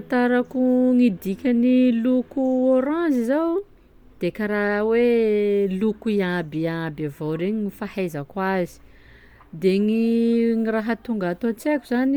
fahafantarako gny dikan'ny loko ôranzy zao de karaha hoe loko iabiaby avao regny fahaizako azy, de gny gny raha tonga ato an-tsaiko zany